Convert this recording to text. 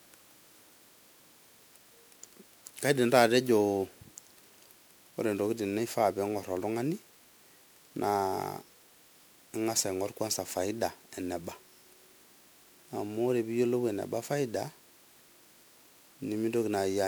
Kaidim taa atejo ore intokitin ningor oltungani naa ingas aingor kwanza faida eneba. Amu ore piyiolou eneba faida nemintoki naji